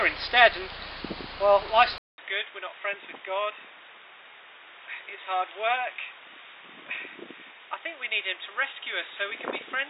instead, and, well, life's not as good. We're not friends with God. It's hard work. I think we need him to rescue us so we can be friends